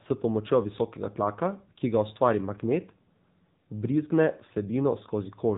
s pomočjo visokega tlaka, ki ga ustvari magnet, vbrizgne vsebino skozi kožo.